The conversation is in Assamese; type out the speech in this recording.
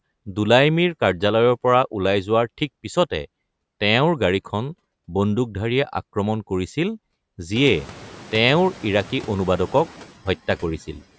আল-দুলাইমীৰ কাৰ্যালয়ৰ পৰা ওলাই যোৱাৰ ঠিক পিছতে, তেওঁৰ গাড়ীখন বন্দুকধাৰীয়ে আক্ৰমণ কৰিছিল যিয়ে তেওঁৰ ইৰাকী অনুবাদকক হত্যা কৰিছিল।